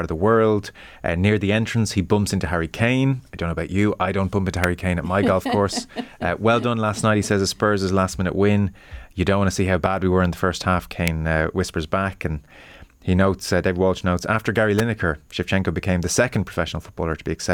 of the world. Uh, near the entrance, he bumps into Harry Kane. I don't know about you. I don't bump into Harry Kane at my golf course. well done last night, he says. As Spurs' last minute win. You don't want to see how bad we were in the first half. Kane whispers back and. He notes, uh, Dave Walsh notes, after Gary Lineker, Shevchenko became the second professional footballer to be